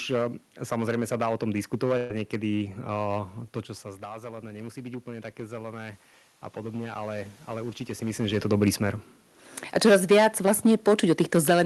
e, samozrejme sa dá o tom diskutovať a niekedy e, to, čo sa zdá zelené, nemusí byť úplne také zelené a podobne, ale, ale určite si myslím, že je to dobrý smer. A čoraz viac vlastne počuť o týchto zelených